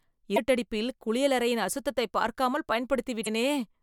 இருட்டடிப்பில், குளியலறையின் அசுத்ததைப் பார்க்காமல் பயன்படுத்திவிட்டேனே